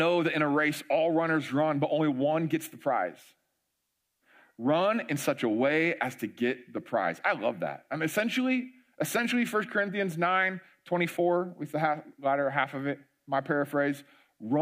know that in a race all runners run, but only one gets the prize? Run in such a way as to get the prize. I love that. I'm essentially, essentially 1 Corinthians 9, 24, at least the half, latter half of it, my paraphrase.